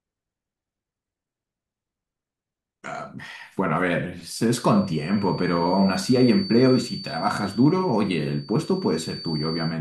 Ah, Bueno, a ver, es, es con tiempo, pero aún así hay empleo y si trabajas duro, oye, el puesto puede ser tuyo,